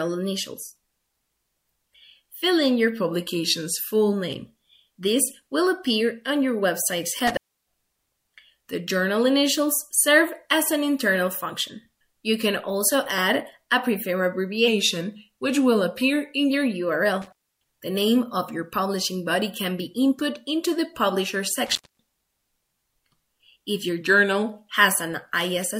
initials fill in your publication's full name. This will appear on your website's The journal initials serve as an internal function. You can also add a preferred abbreviation, which will appear in your URL. The name of your publishing body can be input into the publisher section. If your journal has an ISSN,